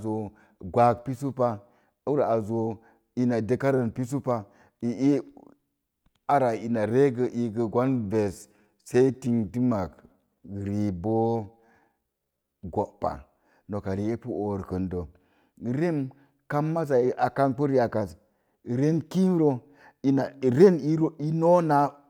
arzo gwaag bisu pa ur arzo ina dəkanrə pisu pa i ii ore ina re gə ves sei tingtin ak rii ba go'pa nok rii epu orokən də ren a kam merza a kumɓa riaka az ren kiim rə i no'naa